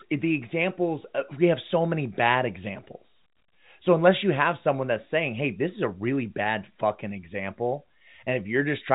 the examples. Uh, we have so many bad examples so unless you have someone that's saying, "Hey, this is a really bad fucking example," and if you're just